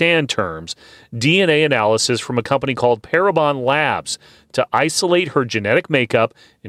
terms, DNA analysis from a company called Parabon Labs to isolate her genetic makeup in